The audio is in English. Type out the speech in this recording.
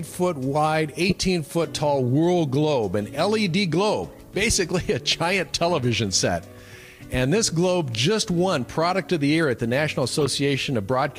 foot wide, 18 foot tall world globe, an LED globe, basically a giant television set. And this globe just won Product of the Year at the National Association of